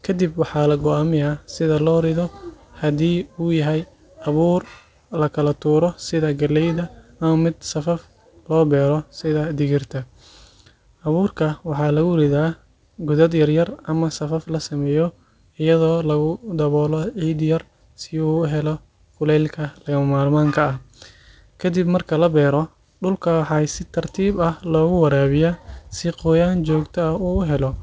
Kadib waxaa la go’aamiyaa sida loo rido; haddii uu yahay abuur la kala tuuro sida galleyda, ama mid safaf loo beero sida digirta. Abuurka waxaa lagu ridaa godad yaryar ama safaf la sameeyo iyadoo lagu daboolo ciid yar si uu u helo kulaylka lagama maarmaanka ah. Kadib marka la beero, dhulka waxaa si tartiib ah loogu waraabiyaa si qoyaan joogto ah uu u helo.